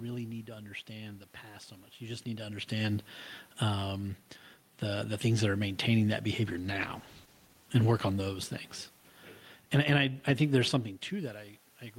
really need to understand the past so much. You just need to understand um, the the things that are maintaining that behavior now, and work on those things. And and I I think there's something to that. I I agree